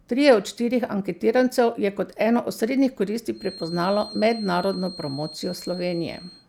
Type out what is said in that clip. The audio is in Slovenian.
Trije od štirih anketirancev je kot eno osrednjih koristi prepoznalo mednarodno promocijo Slovenije.